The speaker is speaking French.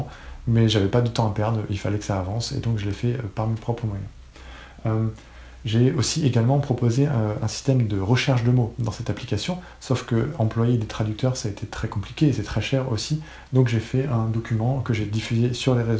mais je n'avais pas de temps à perdre, il fallait que ça avance, et donc je l'ai fait euh, par mes propres moyens. Euh, j'ai aussi également proposé un, système de recherche de mots dans cette application, sauf que employer des traducteurs, ça a été très compliqué et c'est très cher aussi. Donc j'ai fait un document que j'ai diffusé sur les réseaux